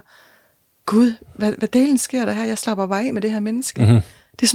Gud, hvad, hvad delen sker der her? Jeg slapper bare af med det her menneske. Mm-hmm. Det er som